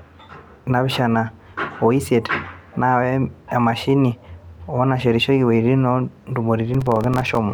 napishana o le isiet naawa emashini ai nasirishoreki wuejitin o ntumoritin pookin nashomo.